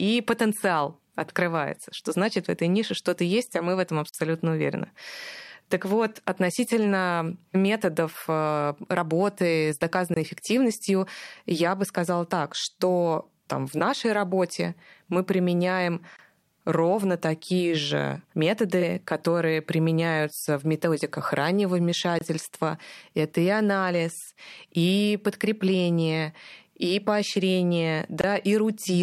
и потенциал открывается, что значит в этой нише что-то есть, а мы в этом абсолютно уверены. Так вот, относительно методов э, работы с доказанной эффективностью, я бы сказала так, что там в нашей работе мы применяем ровно такие же методы, которые применяются в методиках раннего вмешательства. Это и анализ, и подкрепление, и поощрение, да, и рутины.